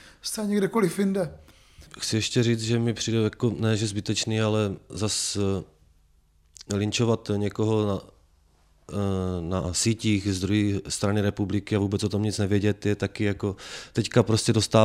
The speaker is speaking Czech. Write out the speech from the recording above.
scéně, kdekoliv jinde. Chci ještě říct, že mi přijde jako, ne, že zbytečný, ale zas eh, linčovat někoho na, eh, na sítích z druhé strany republiky a vůbec o tom nic nevědět, je taky jako, teďka prostě dostává